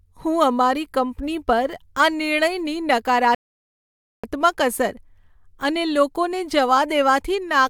હું અમારી કંપની પર આ નિર્ણયની નકારાત્મક અસર અને લોકોને જવા દેવાથી